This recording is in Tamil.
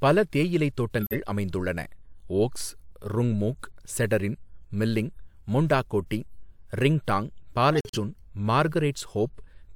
பல தேயிலை தோட்டங்கள் அமைந்துள்ளன ஓக்ஸ், ருங்மூக், செடரின், மில்லிங், மூண்டாகோட்டி, ரிங்டாங், பாலசுன், மார்கரெட்ஸ் ஹோப்,